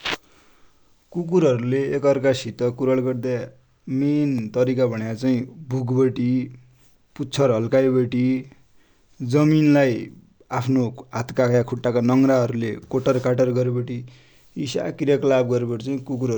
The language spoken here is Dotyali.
कुकुर हरु ले एक अर्का सित कुरा गरदे मेन तरिका भण्र्या चाइ भुक बटी पुच्छर हल्लाइबटी, जमिन लाइ आफ्ना हात का वा खुट्टा का नङ्रा ले कोटरिकाप्रि इसा क्रियकलाप गरबटी कुकुर